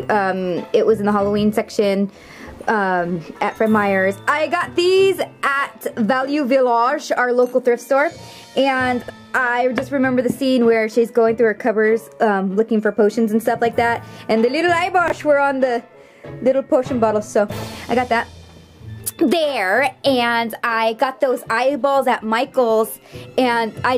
Um, it was in the Halloween section um, at Fred Meyer's. I got these at Value Village, our local thrift store. And I just remember the scene where she's going through her covers, um, looking for potions and stuff like that. And the little eyebosh were on the little potion bottles. So I got that there and I got those eyeballs at Michael's and I